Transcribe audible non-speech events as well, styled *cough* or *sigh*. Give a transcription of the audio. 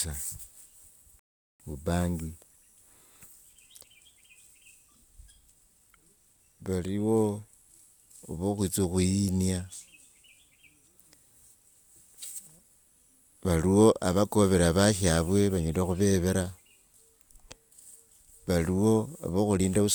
mbank valuwo vokhwitsa khuyinia, *noise* valuwo avovakovile avashavye vanyela khuvevira, valiwo vokhulinda